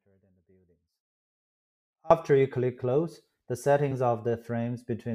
After you click close, the settings of the frames between